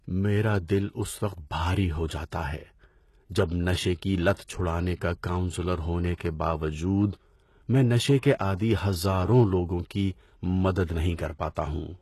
میرا دل اس وقت بھاری ہو جاتا ہے جب نشے کی لت چڑھانے کا کونسلر ہونے کے باوجود، میں نشے کے عادی ہزاروں لوگوں کی مدد نہیں کر پاتا ہوں۔